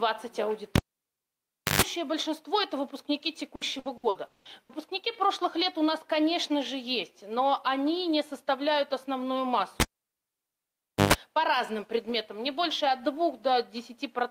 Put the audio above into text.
аудиторий. подавляющее большинство – это выпускники текущего года. Выпускники прошлых лет у нас, конечно же, есть, но они не составляют основную массу. по разным предметам, не больше от 2 до 10%